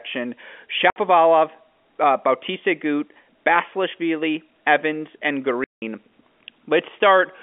section Shapovalov, uh, Bautista Gut, Basilashvili, Evans, and Garin. Let's start